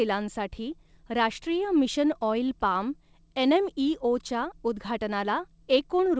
खाद्यतेलांसाठी राष्ट्रीय mission oil palm एनएमइओच्या उद्घाटनाला एकूण